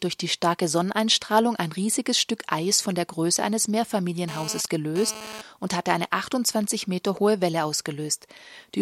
durch die starke Sonneneinstrahlung ein riesiges Stück Eis von der Größe eines Mehrfamilienhauses gelöst und hatte eine 28 Meter hohe Welle ausgelöst, die